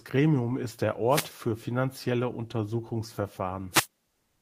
Gremium ist der Ort für finanzielle Untersuchungsverfahren.